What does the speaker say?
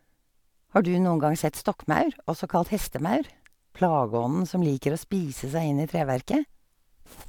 Har du noen gang sett stokkmaur, også kalt hestemaur, plageånden som liker å spise seg inn i treverket?